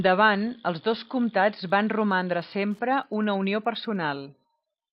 endavant els dos comtats van romandre sempre una unió personal.